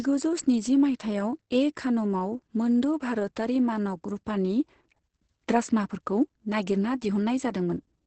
जिगुजौ स्निजि मायथाइयाव, ए खानौमआव मोनद' भारतारि मानक रुपानि ड्रच्माफोरखौ नागिरना दिहुननाय जादोंमोन,